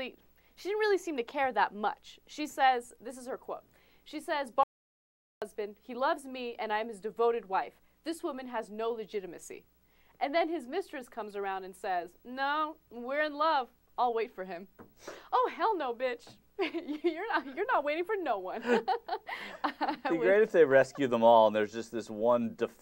She didn't really seem to care that much. She says, this is her quote. She says, Barrios husband, he loves me, and I'm his devoted wife. This woman has no legitimacy. And then his mistress comes around and says, No, we're in love. I'll wait for him. Oh, hell no, bitch. you're not you're not waiting for no one. It'd be great if they rescue them all and there's just this one